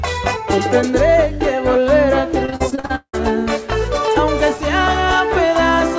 pues tendré que volver a cruzar, aunque sea pedazo pedazos